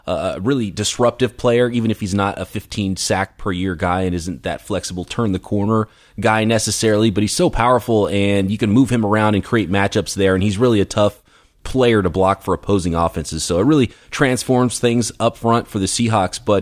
a really disruptive player even if he's not a 15 sack per year guy and isn't that flexible turn the corner guy necessarily, but he's so powerful and you can move him around and create matchups there. And he's really a tough player to block for opposing offenses. So it really transforms things up front for the Seahawks. But